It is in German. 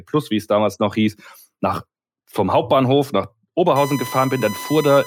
Plus, wie es damals noch hieß, nach, vom Hauptbahnhof nach Oberhausen gefahren bin, dann fuhr da